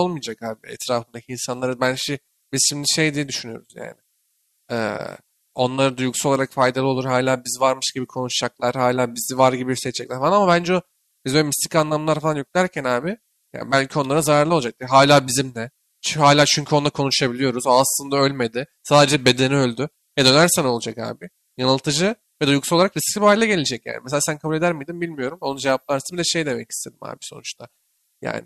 olmayacak abi. etrafındaki insanlara ben şey, biz şimdi şey diye düşünüyoruz yani. Ee, onlara duygusal olarak faydalı olur. Hala biz varmış gibi konuşacaklar. Hala bizi var gibi hissedecekler falan. Ama bence o biz böyle mistik anlamlar falan yüklerken abi ya belki onlara zararlı olacaktı. Hala bizimle. Çünkü hala çünkü onunla konuşabiliyoruz. O aslında ölmedi. Sadece bedeni öldü. E dönersen olacak abi. Yanıltıcı ve duygusal olarak riskli bir hale gelecek yani. Mesela sen kabul eder miydin bilmiyorum. Onu cevaplarsın. Bir de şey demek istedim abi sonuçta. Yani